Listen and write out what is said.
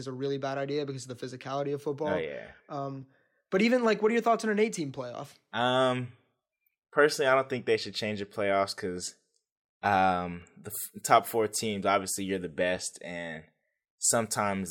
is a really bad idea because of the physicality of football. Oh, yeah. Um, but even like, what are your thoughts on an eight team playoff? Um, personally, I don't think they should change the playoffs because um, the f- top four teams, obviously, you're the best, and sometimes